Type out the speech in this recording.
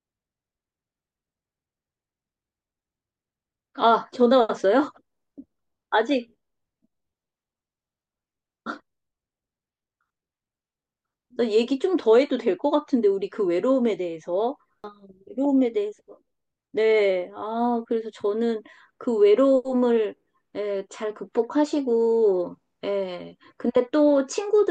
아, 전화 왔어요? 아직 나 얘기 좀 더 해도 될 것 같은데 우리 그 외로움에 대해서 외로움에 대해서 네. 아, 그래서 저는 그 외로움을 예, 잘 극복하시고, 예. 근데 또